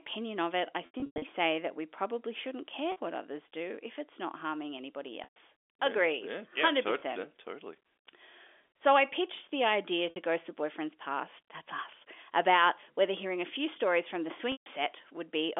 opinion of it, I simply say that we probably shouldn't care what others do if it's not harming anybody else. Agreed. Yeah, yeah. 100%. yeah, totally. So I pitched the idea to Ghost of Boyfriend's Past, that's us, about whether hearing a few stories from the swing set would be